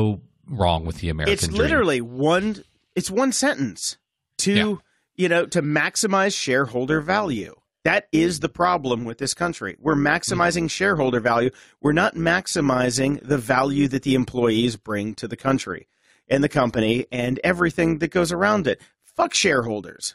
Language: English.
so wrong with the American. It's dream. literally one. It's one sentence to yeah. you know to maximize shareholder value. That is the problem with this country. We're maximizing mm. shareholder value. We're not maximizing the value that the employees bring to the country and the company and everything that goes around it. Fuck shareholders